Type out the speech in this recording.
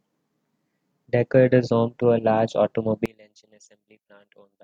Decherd is home to a large automobile engine assembly plant owned by